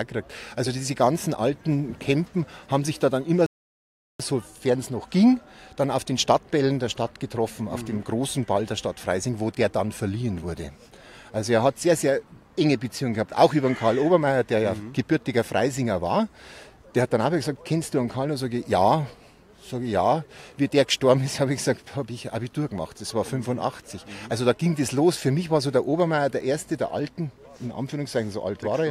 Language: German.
gekriegt. Also diese ganzen alten Campen haben sich da dann immer, sofern es noch ging, dann auf den Stadtbällen der Stadt getroffen, mhm. auf dem mhm. großen Ball der Stadt Freising, wo der dann verliehen wurde. Also er hat sehr, sehr enge Beziehungen gehabt, auch über den Karl Obermeier, der ja mhm. gebürtiger Freisinger war. Der hat dann auch gesagt, kennst du einen Karl? Und sage ich, ja, Sage ich ja. Wie der gestorben ist, habe ich gesagt, habe ich Abitur gemacht. Das war 85. Mhm. Also da ging das los. Für mich war so der Obermeier der erste der Alten, in Anführungszeichen, so alt der war er ja